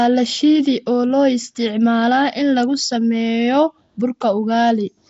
la shiidi oo loo isticmaalaa in lagu sameeyo burka ugali.